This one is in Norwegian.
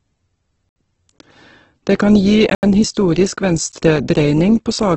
Det kan gi en historisk venstredreining på